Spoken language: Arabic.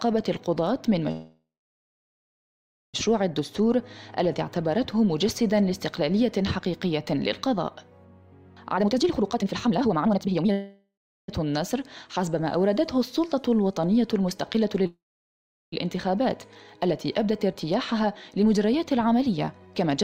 نقابة القضاة من مشروع الدستور الذي اعتبرته مجسدا لاستقلالية حقيقية للقضاء. عدم تسجيل خروقات في الحملة هو ما عنونت به يومية النصر حسب ما أوردته السلطة الوطنية المستقلة للانتخابات التي أبدت ارتياحها لمجريات العملية كما